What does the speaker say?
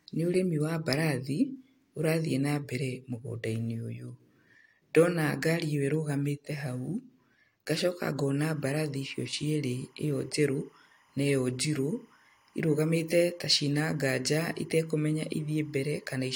nĩ ũrĩmi wa mbarathi, ũrathiĩ na mbere mũgũnda-inĩ ũyũ. Ndona ngari ĩyo ĩrũgamĩte hau, ngacoka ngona mbarathi icio cierĩ ĩyo njerũ, na ĩyo njirũ, irũgamĩte ta ciĩna nganja itekũmenya ithiĩ mbere, kana